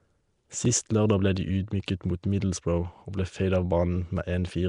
Sist lørdag ble de ydmyket mot Middlesbrough , og ble feid av banen med 1-4.